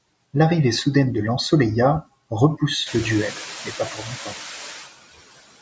L'arrivée soudaine de L'Ensoleillad repousse le duel, mais pas pour longtemps.